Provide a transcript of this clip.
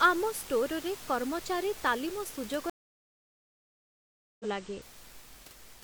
ଆମ ଷ୍ଟୋରରେ କର୍ମଚାରୀ ତାଲିମ ସୁଯୋଗର ଲାଗେ।